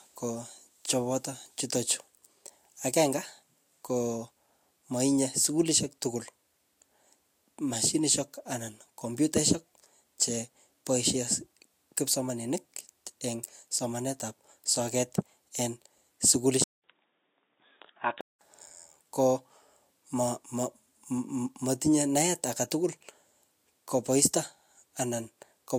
kocheboto chuton chuu agenge ko motinye sukulishek tukul moshinishek ana komputishek cheboishen kipsomaninik en somanetab sokat en sukulishek aka ko moi motinye naet agetutuk koboisto anan